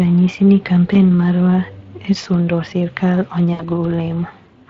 ranyisi ni kampen marwa e sundo sirkal onyago olemo.